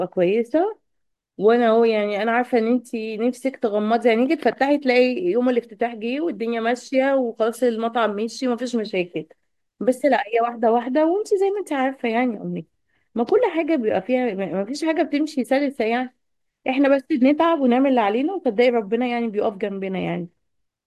كويسه وانا اهو يعني انا عارفه ان انت نفسك تغمضي عينيكي تفتحي تلاقي يوم الافتتاح جه والدنيا ماشيه وخلاص المطعم ماشي ومفيش مشاكل بس لا هي واحده واحده وانت زي ما انت عارفه يعني يا امي ما كل حاجه بيبقى فيها ما فيش حاجه بتمشي سلسه يعني احنا بس بنتعب ونعمل اللي علينا وصدقي ربنا يعني بيقف جنبنا يعني